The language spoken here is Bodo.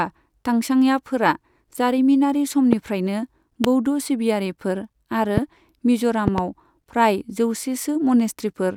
तांचांयाफोरा जारिमिनारि समनिफ्रायनो बौद्ध सिबियारिफोर आरो मिज'रमआव फ्राय जौसे सो मनेस्ट्रिफोर